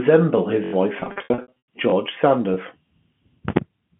resemble his voice actor, George Sanders.